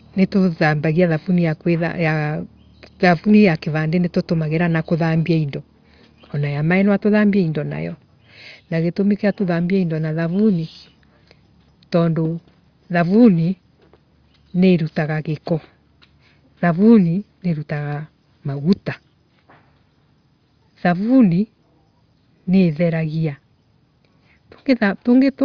Nituthambagia thavuni ya. Thavuni ya kivande nitutumagira na kuthambia indo. ana ya maii natutumire kuthambi indo. Na gitumi tuthambie indo na thamuni nitondu. thavuni ni irutaga giko. Thavuni ni irutaga maguta. Thavuni ni itheragia.